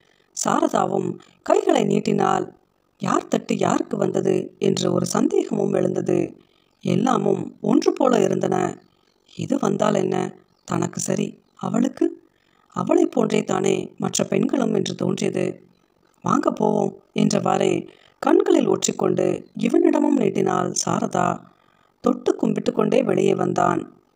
சாரதாவும் கைகளை நீட்டினால் யார் தட்டு யாருக்கு வந்தது என்று ஒரு சந்தேகமும் எழுந்தது எல்லாமும் ஒன்று போல இருந்தன இது வந்தால் என்ன தனக்கு சரி அவளுக்கு அவளை போன்றே தானே மற்ற பெண்களும் என்று தோன்றியது வாங்க போவோம் என்றவாறே கண்களில் ஒற்றிக்கொண்டு இவனிடமும் நீட்டினால் சாரதா தொட்டு கும்பிட்டு கொண்டே வெளியே வந்தான்